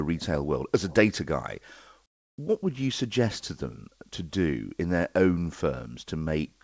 retail world, as a data guy, what would you suggest to them to do in their own firms to make